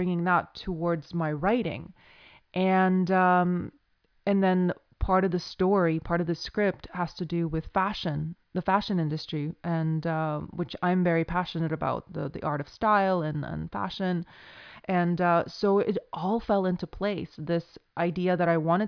bringing that towards my writing, and um, and then part of the story, part of the script has to do with fashion, the fashion industry, and uh, which I'm very passionate about the the art of style and and fashion, and uh, so it all fell into place. This idea that I wanted